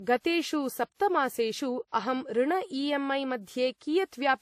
गतेषु सप्त मासेषु अहं ऋण ई.एम्.ऐ. मध्ये कियत्